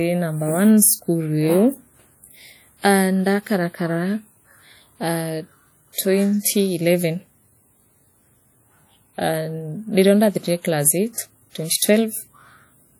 number one cukuru iu aa ndaakarakara aa twenty eleven aa irio ndathiririe class eight twenty twelve